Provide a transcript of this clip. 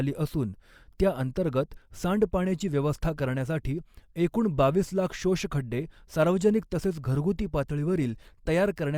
आली असून त्याअंतर्गत सांडपाण्याची व्यवस्था करण्यासाठी एकूण बावीस लाख शोषखड्डे सार्वजनिक तसेच घरगुती पातळीवरील तयार करण्यात